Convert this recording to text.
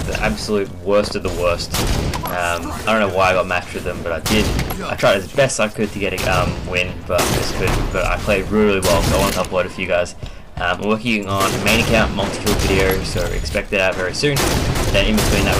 as the absolute worst of the worst. Um, I don't know why I got matched with them, but I did. I tried as best I could to get a um, win, but I just couldn't. But I played really well, so I want to upload it for you guys. Um, I'm working on a main account multi-kill video, so expect that out very soon. then in between that, we're